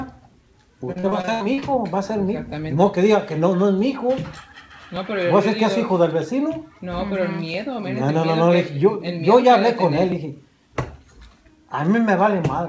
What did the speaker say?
Usted va, a ser mi hijo, va a ser mi hijo. No que diga que no, no es mi hijo. No, pero ¿Vos es que es hijo del vecino? No, pero el miedo, menos No, no, no, no yo, yo ya hablé con él, dije. A mí me vale madre.